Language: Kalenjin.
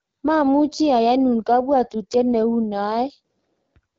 mamuchi ayanun kabwotutie neu noe